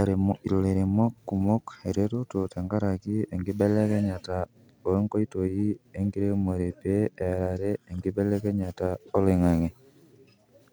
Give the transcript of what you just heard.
ilaremok kumok eretoto tenkaraki enkibelekenyata oinkotoi enkiremore pe earare enkibelekenyata oloingange.